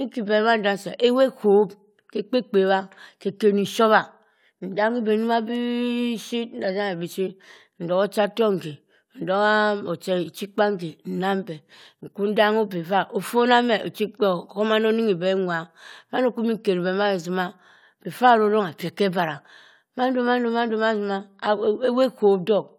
nkibeh mando nsah ewu ekhob khekpekpe bha, nkeken nshobha, ntanghi ibii njoma bishit. Ntatanghi bishit ntogha ochatok nkhe, ntoha am echikpa nkhe nnang beh nkwu ntanghobi vaa ofona meh ohomanah oninghi beh onwa mando kwu minkeribeh ma si ma, before arorongha beh ekebara. mando ma ndo ma ndo ma, ewu ekhop dok